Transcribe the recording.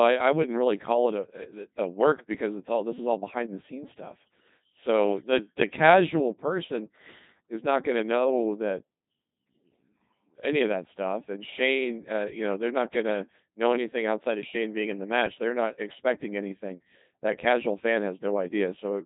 I, I wouldn't really call it a, a work because it's all this is all behind the scenes stuff. So the the casual person is not going to know that any of that stuff. And Shane, uh, you know, they're not going to know anything outside of Shane being in the match. They're not expecting anything that casual fan has no idea. So